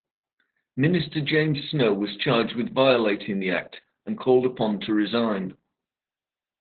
Minister James Snow was charged with violating the act, and called upon to resign.